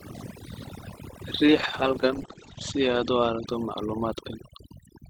Riix halkan si aad u aragto macluumaadkan.